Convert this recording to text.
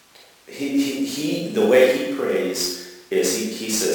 he he he the way he prays is he he says